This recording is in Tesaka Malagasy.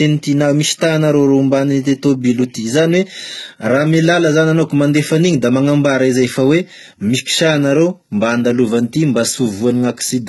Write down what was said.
zany ty na misitaha anareo ro omban'ito tôbily ity, zany oe raha ame lala zany anao k'da mandefa an'iny da magnambara izay fa oe mikisaha anareo mba andalovan'ity mba sy ho voan'ny gn'accident.